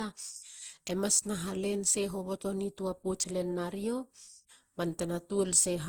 e mas na halen sei hoboto nitua pouts na rio bantena tiol sei